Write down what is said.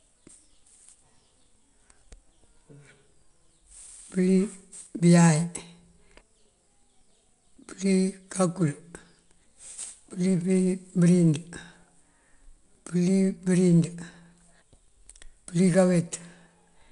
Pёlí biyáay, pёlí kapύul, pёlí pibёrind, pёlí pibёrind, pёlí kaweet,